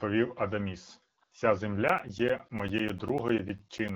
відповів Адаміс. — Ся земля є моєю другою вітчиною.